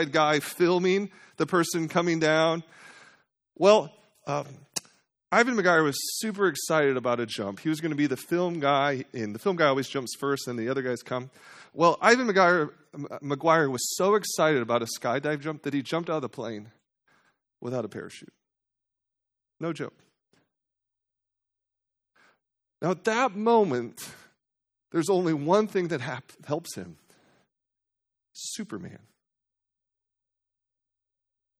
guy filming the person coming down. Well, um, Ivan McGuire was super excited about a jump. He was going to be the film guy, and the film guy always jumps first, and the other guys come. Well, Ivan McGuire, McGuire was so excited about a skydive jump that he jumped out of the plane without a parachute. No joke. Now, at that moment, there's only one thing that hap- helps him Superman.